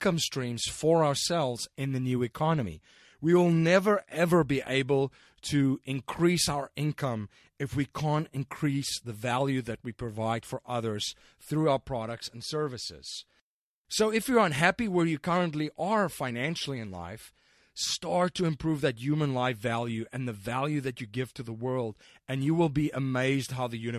income streams for ourselves in the new economy. We will never ever be able to increase our income if we can't increase the value that we provide for others through our products and services. So if you're unhappy where you currently are financially in life, start to improve that human life value and the value that you give to the world, and you will be amazed how the